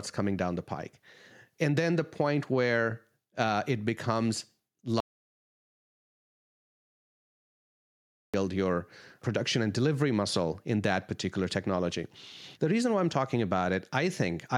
coming down the pike, and then the point where uh, it becomes large build your production and delivery muscle in that particular technology the reason why i'm talking about it i think i